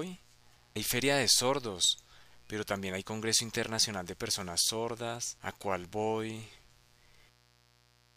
voy? Hay feria de sordos pero también hay Congreso Internacional de Personas Sordas, a cual voy.